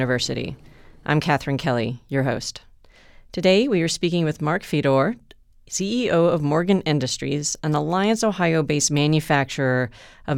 University. I'm Katherine Kelly, your host. Today we are speaking with Mark Fedor, CEO of Morgan Industries, an Alliance, Ohio based manufacturer of